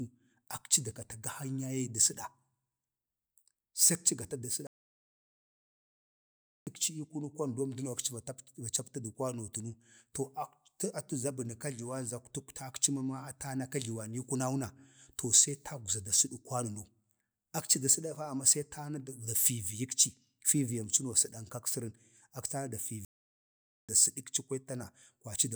akci da kati gahan yaye dakati də səda na səkci kati də səda atəjlakci ii kunən roban be akci va captachi kwanowa tanu to a atəza bənə kajluwan z atəktakci mama anak kajluwan ii kunau na, to see atəgwza da səda kwanənow. akci də sədafa amma sə atəgwza da sədəkci na da fi vi yikci fiviyamcəno kan masərəh akci aya da fiviyikci kwetta na kwaci da